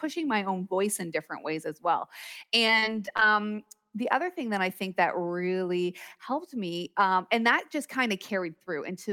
pushing my own voice in different ways as well. And um the other thing that I think that really helped me, um, and that just kind of carried through into